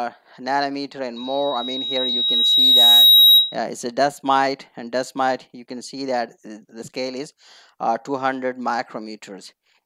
nanometer and more I mean here you can see that uh, it's a dust mite and dust mite you can see that uh, the scale is uh, 200 micrometers